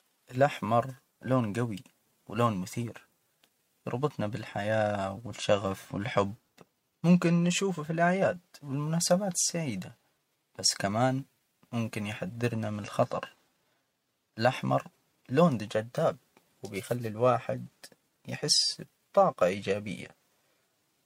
الأحمر لون جوي ولون مثير، يربطنا بالحياة والشغف والحب، ممكن نشوفه في الأعياد بالمناسبات السعيدة، بس كمان ممكن يحذرنا من خطر، الأحمر لون ذي جذاب، وبيخلي الواحد يحس بطاقة إيجابية.